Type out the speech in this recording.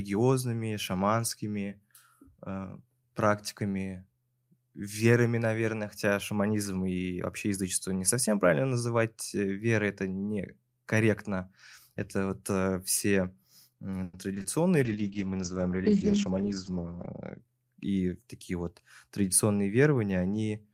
религиозными, шаманскими э, практиками, верами, наверное, хотя шаманизм и вообще язычество не совсем правильно называть. Э, веры это не корректно. Это вот э, все э, традиционные религии мы называем религией, mm-hmm. шаманизм э, и такие вот традиционные верования, они